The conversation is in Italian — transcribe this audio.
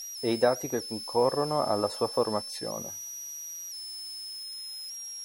E i dati che concorrono alla sua formazione.